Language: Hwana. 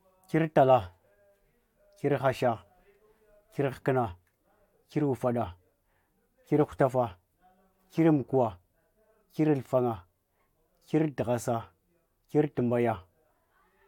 Kir tala, kir hasha, kir hkna, kir ufaɗa, kir hutafa, kir amkuwa, kir alfanga, kir tghasa, kir tambaya,